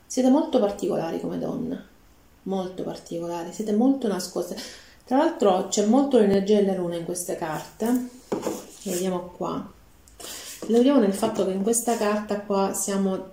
Siete molto particolari come donna molto particolare, siete molto nascoste. Tra l'altro c'è molto l'energia della luna in queste carte, lo vediamo qua. Lo vediamo nel fatto che in questa carta qua siamo